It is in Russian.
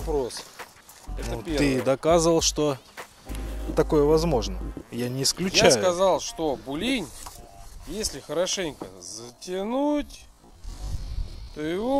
вопрос. Это ну, ты доказывал, что такое возможно. Я не исключаю. Я сказал, что булинь, если хорошенько затянуть, то его